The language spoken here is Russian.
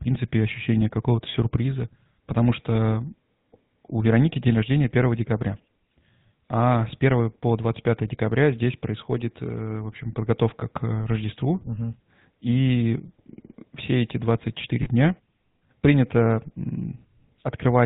принципе, ощущение какого-то сюрприза, потому что у Вероники день рождения 1 декабря. А с 1 по 25 декабря здесь происходит, э, в общем, подготовка к Рождеству. Угу. И все эти 24 дня принято открывать